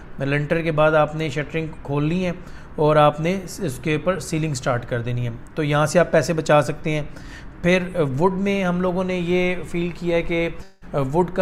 लेंटर के बाद आपने शटरिंग खोलनी है और आपने इसके ऊपर सीलिंग स्टार्ट कर देनी है तो यहाँ से आप पैसे बचा सकते हैं फिर वुड में हम लोगों ने ये फील किया कि वुड का